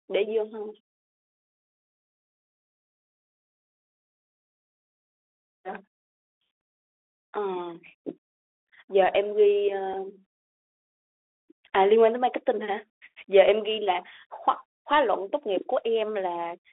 để vô hơn Ờ, giờ em ghi ờ, à liên quan tới marketing hả giờ em ghi là khóa khóa luận tốt nghiệp của em là